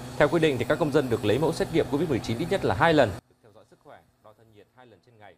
Theo quy định thì các công dân được lấy mẫu xét nghiệm COVID-19 ít nhất là 2 lần, được theo dõi sức khỏe, đo thân nhiệt 2 lần trên ngày.